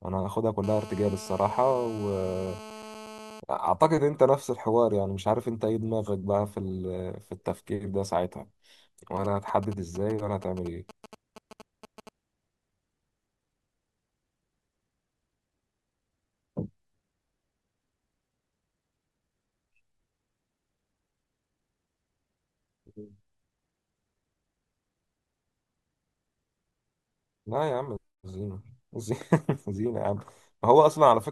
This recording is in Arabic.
انا هاخدها كلها ارتجال الصراحة واعتقد انت نفس الحوار يعني مش عارف انت ايه دماغك بقى في ال- في التفكير ده ساعتها ولا هتحدد ازاي ولا هتعمل ايه لا يا عم زينة زينة زينة يا عم ما هو اصلا على